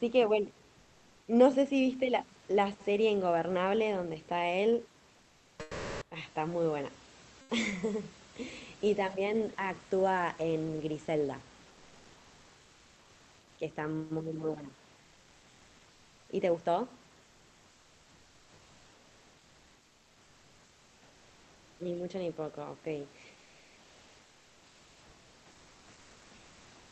que bueno, no sé si viste la, la serie Ingobernable donde está él. Ah, está muy buena. Y también actúa en Griselda, que está muy, muy buena. ¿Y te gustó? Ni mucho ni poco, ok.